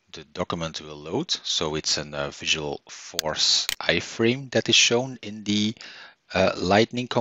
the document will load. So it's a uh, Visualforce iframe that is shown in the uh, Lightning